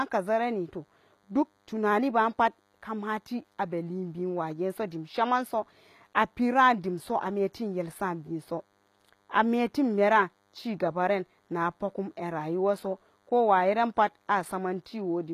kazareni toh duk tunani ba pat kamati abelibi wajeso dim shemanso apira dimso ametin yelsa biso, ammetin mera cigabaren napogum arayuwaso ko wayiran pat asaman tiwodim